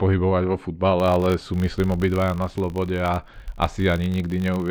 pohybovať vo futbale, ale sú myslím obidvaja na slobode a asi ani nikdy